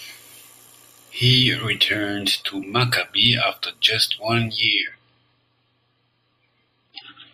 He returned to Maccabi after just one year.